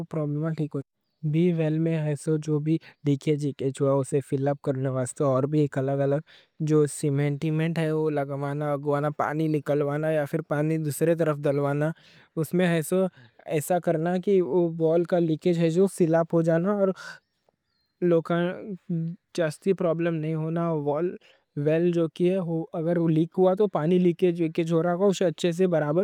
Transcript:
پرابلم ٹھیک ہو جائے، بھی ویل میں ایسو جو بھی لیکج ہو رہا ہے، اُسے فل اپ کرنا واسطے اور بھی ایک الگ الگ جو سیمنٹیمنٹ ہے، وہ لگوانا، پانی نکلوانا یا پھر پانی دوسرے طرف دلوانا۔ اِس میں ایسو ایسا کرنا کہ وہ ویل کا لیکج ہے، جو فل اپ ہو جانا۔ اور لوکی جوسٹی پرابلم نہیں ہونا، ویل جوکی ہے، اگر وہ لیک ہوا، تو پانی لیکج ہو رہا ہو، اُسے اچھے سے برابر